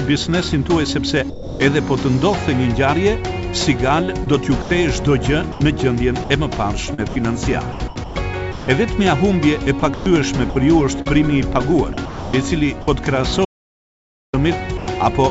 biznesin tuaj sepse edhe po të ndodhte një ngjarje, Sigal do t'ju kthejë çdo gjë në gjendjen e mëparshme financiare. E mja humbje e pakthyeshme për ju është primi i paguar, i cili po të krasohet dëmit apo